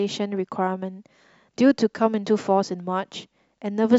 requirement due to come into force in March and